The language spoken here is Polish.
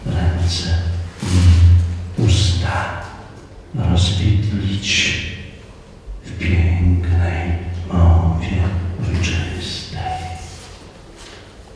ręce i usta, rozwidlić